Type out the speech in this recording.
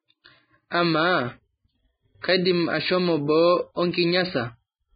amaa kaidim ashomo boo oenkinyasa